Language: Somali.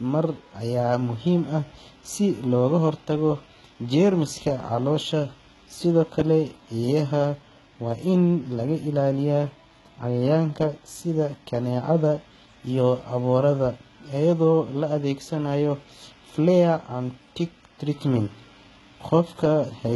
mar ayaa muhiim ah si looga hortago jeermiska caloosha. Sidoo kale, eeyaha waa in laga ilaaliyaa cayayaanka sida kaneecada iyo aboorada iyadoo la adeegsanayo flea and tick treatment. Qofka